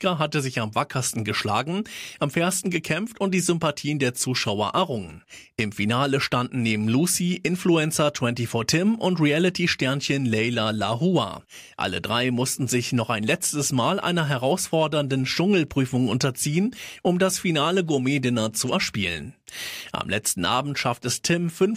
hatte sich am wackersten geschlagen, am fairsten gekämpft und die Sympathien der Zuschauer errungen. Im Finale standen neben Lucy Influencer 24 Tim und Reality-Sternchen Leila Lahua. Alle drei mussten sich noch ein letztes Mal einer herausfordernden umfassenden Dschungelprüfung unterziehen, um das finale Gourmet-Dinner zu erspielen. Am letzten Abend schafft es Tim, fünf